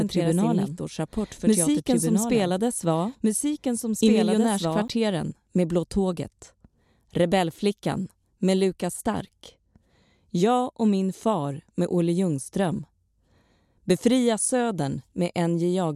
presentera sin mittårsrapport för Teatertribunalen. Musiken som spelades var I miljonärskvarteren med Blå tåget, Rebellflickan med Lukas Stark, Jag och min far med Olle Ljungström, Befria Södern med